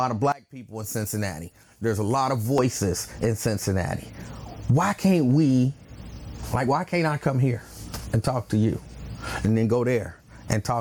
lot of black people in Cincinnati. There's a lot of voices in Cincinnati. Why can't we, like, why can't I come here and talk to you, and then go there and talk